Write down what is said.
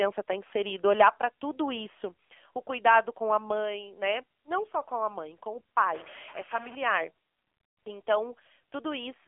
criança está inserido, olhar para tudo isso, o cuidado com a mãe, né? Não só com a mãe, com o pai, é familiar. Então, tudo isso